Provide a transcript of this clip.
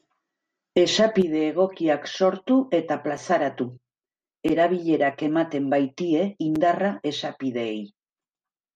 Esapide egokiak sortu eta plazaratu, erabilerak ematen baitie indarra esapideei.